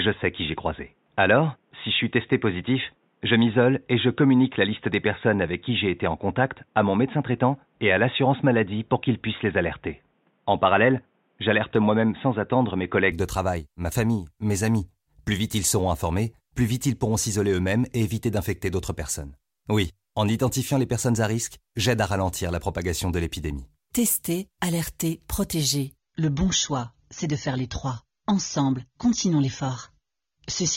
je sais qui j'ai croisé. Alors, si je suis testé positif, je m'isole et je communique la liste des personnes avec qui j'ai été en contact à mon médecin traitant et à l'assurance maladie pour qu'ils puissent les alerter. En parallèle, j'alerte moi-même sans attendre mes collègues de travail, ma famille, mes amis. Plus vite ils seront informés, plus vite ils pourront s'isoler eux-mêmes et éviter d'infecter d'autres personnes. Oui, en identifiant les personnes à risque, j'aide à ralentir la propagation de l'épidémie. Tester, alerter, protéger. Le bon choix, c'est de faire les trois. Ensemble, continuons l'effort. Ceci